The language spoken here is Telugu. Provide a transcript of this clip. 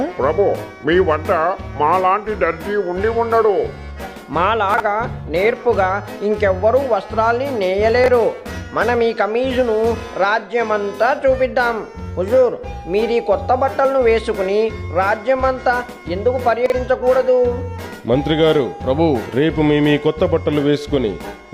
ప్రభు మీ మా మాలాంటి దర్జీ ఉండి ఉండడు మాలాగా నేర్పుగా ఇంకెవ్వరూ వస్త్రాల్ని నేయలేరు మనం ఈ కమీజును రాజ్యమంతా చూపిద్దాం హుజూర్ ఈ కొత్త బట్టలను వేసుకుని రాజ్యమంతా ఎందుకు పర్యటించకూడదు మంత్రి గారు ప్రభు రేపు మేము ఈ కొత్త బట్టలు వేసుకుని